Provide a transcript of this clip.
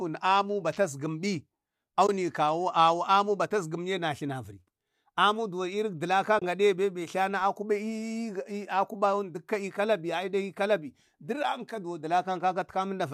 amu batasgum bi awunikawo awu amu batazgum amu batazguye najlu navura amu deye erik bulakam gadi bebe jlana akuba eee akubawun dukka kalabi kalabi duranka duwan dulakan kakatkamin